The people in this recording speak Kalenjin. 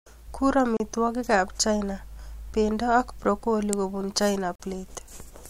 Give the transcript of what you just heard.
Kur amitwogikab China bendo ak broccolik kobun china plate